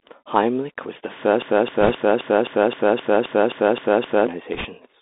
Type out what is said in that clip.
Heimlich was the first Organizations.